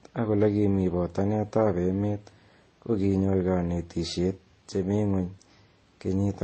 ak ole kimi potanet ap emet ko kinyor kanetishet che mi nguny kenyit